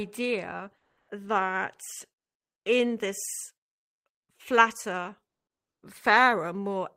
idea that in this flatter fairer more